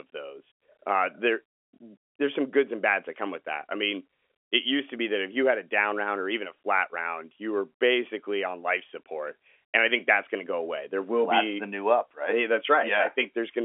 of those. Uh, there, there's some goods and bads that come with that. I mean, it used to be that if you had a down round or even a flat round, you were basically on life support. And I think that's going to go away. There will be the new up, right? That's right. Yeah. I think there's going